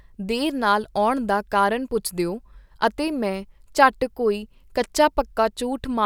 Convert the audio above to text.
ਦੇਰ ਨਾਲ ਆਉਣ ਦਾ ਕਾਰਨ ਪੁਛਦਿਓ, ਅਤੇ ਮੈਂ ਝਟ ਕੋਈ ਕੱਚਾ ਪੱਕਾ ਝੂਠ